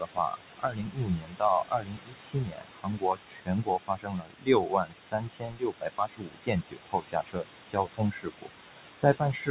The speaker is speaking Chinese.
的话，二零一五年到二零一七年，韩国全国发生了六万三千六百八十五件酒后驾车交通事故，再犯事故